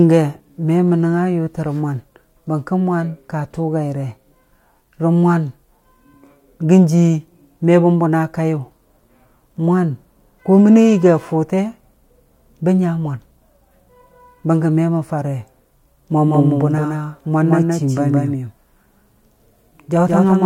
bəngge, me mən nəngnga yʊtə rə mwan, bərkə mwan ka tʊgai re, rə mwan gən jii me bən bʊna kaiyʊ, mwan, ko məna yɨga fʊte, bən nya mwan, bənggə me mən fare mo mən bʊna mwan a chiim ba miyəm, jaʊtang a